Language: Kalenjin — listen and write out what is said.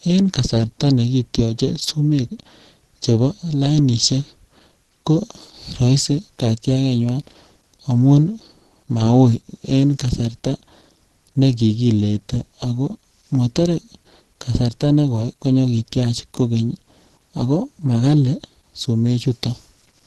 en kasarta nekityoche sumek chebo lainishek ko roisi katyakeywan ako Maui en kasarta nekikilete ako motore kasarta nekoe tanyo kityach kogeny ako makali sumek chuton.